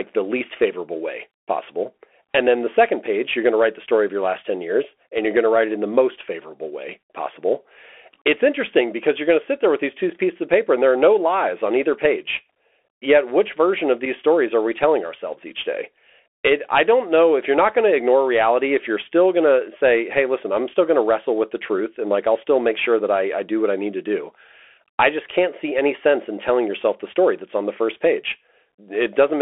like the least favorable way possible. And then the second page, you're going to write the story of your last 10 years and you're going to write it in the most favorable way possible. It's interesting because you're going to sit there with these two pieces of paper and there are no lies on either page. Yet, which version of these stories are we telling ourselves each day? It, I don't know if you're not going to ignore reality, if you're still going to say, hey, listen, I'm still going to wrestle with the truth and like I'll still make sure that I, I do what I need to do. I just can't see any sense in telling yourself the story that's on the first page. It doesn't